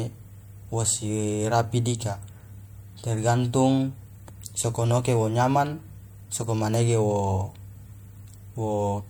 wosi rapi dika tergantung sokonoke wo nyaman sokomanege wo wo